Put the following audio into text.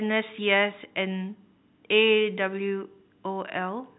N S C S and A W O L